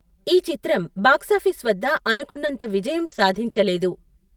ఈ చిత్రం బాక్సాఫీస్ వద్ద అనుకున్నంత విజయం సాధించలేదు.